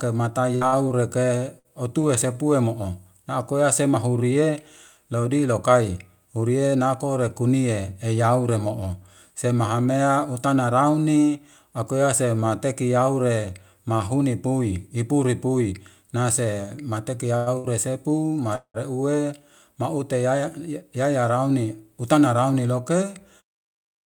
matae yaureke otue sepue mo'o naakuese mahuriye lodilokai hirie nako rekuni eyaure mo'o, sema hamea utana rauni akuase mateki yaure mahuni pui, iputi pui, nase mateki yaure supu mareuwe maute yaya raune utane raune loke manemataa